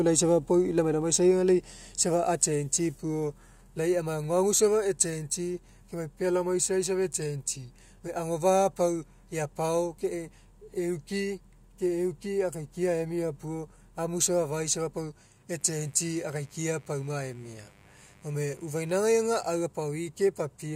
laisa pau lai emai lai achangei puo lai emai aguagu safa e'changei emai pealaomaisai safa e'changei gome agofa'a pau eapao ke euki ke euki akaikiai emia puo amu safa afai safa e'changei akaikiai pauma emia. Gome ufainagai aga au apaoi kepapea